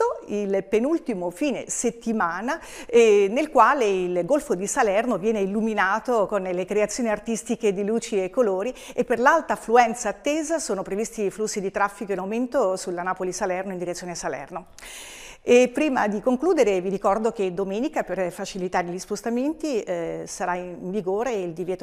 il penultimo fine settimana eh, nel quale il Golfo di Salerno viene illuminato con le creazioni artistiche di luci e colori e per l'alta affluenza attesa sono previsti flussi di traffico in aumento sulla Napoli-Salerno in direzione Salerno. E prima di concludere vi ricordo che domenica per facilitare gli spostamenti eh, sarà in vigore il divieto